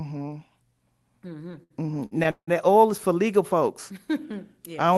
Mm-hmm. Mm-hmm. mm-hmm. Now that oil is for legal folks. yes. I don't